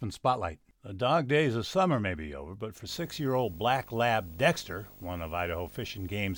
Spotlight. The dog days of summer may be over, but for six year old black lab Dexter, one of Idaho Fish and Game's